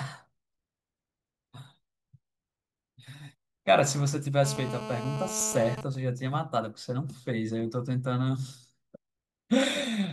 cara, se você tivesse feito a pergunta certa, você já tinha matado, porque você não fez. Aí eu tô tentando,